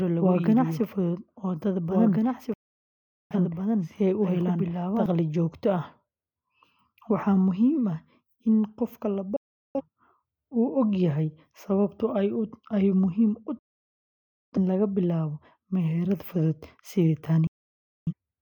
lagu iibiyo. Waa ganacsi fudud oo dad badan si ay u helaan dakhli joogto ah. Waxaa muhiim ah in qofka la barayo uu ogyahay sababta ay muhiim u laga bilaabo meherad fudud sida tan,